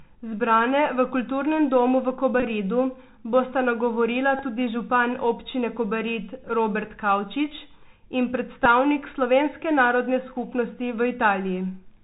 Zbrane v kulturnem domu v Kobaridu bosta nagovorila tudi župan Občine Kobarid Robert Kavčič in predstavnik slovenske narodne skupnosti v Italiji.